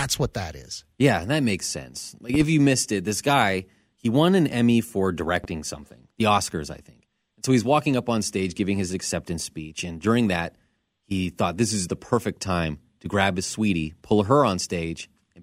That's what that is. Yeah, that makes sense. Like if you missed it, this guy, he won an Emmy for directing something. The Oscars, I think. And so he's walking up on stage giving his acceptance speech and during that he thought this is the perfect time to grab his sweetie, pull her on stage and